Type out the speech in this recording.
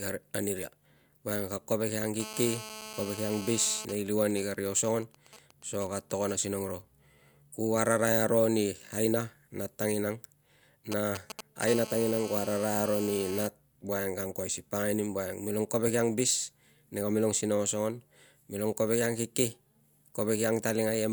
anira voiang ka kovek i angkiki kovek i angbis nei liuan i osongon so ka togon a sinong ro ku ararai aro ani aina nat tanginang na aina tanginang ku ararai aro ani nat voiang kang koi si pakangai voiang ko kovek i angbis nei kamilong sinong i osongon. Milong kovek i angkiki kovek i angtalingai